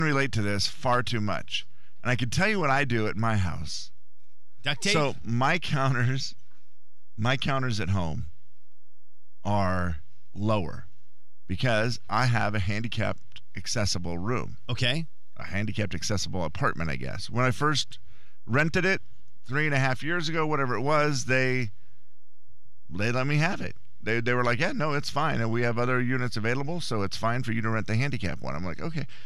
relate to this far too much. And I can tell you what I do at my house. Duct tape. So my counters, my counters at home are lower because I have a handicapped accessible room. Okay. A handicapped accessible apartment, I guess. When I first rented it three and a half years ago, whatever it was, they they let me have it they, they were like, yeah, no, it's fine. And we have other units available, so it's fine for you to rent the handicap one. I'm like, okay.